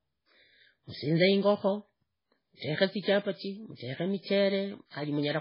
Musinze ingokho, mutekhe zichavati mutekhe michere, khari munyala